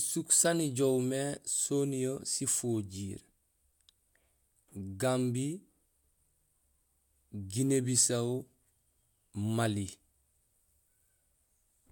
Sisuk saan ijoow mé soniyee sifojiir: Gambie, Guinée Bissau, Mali.